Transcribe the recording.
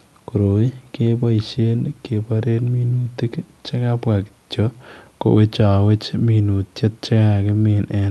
koroi kebaisheen kebaen minutik ché kabwa kityo ko wechaweech minutiet che kakakimin en